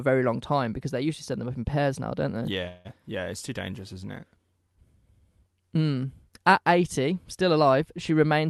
very long time because they usually send them up in pairs now, don't they? Yeah, yeah, it's too dangerous, isn't it? Mm. At 80, still alive, she remains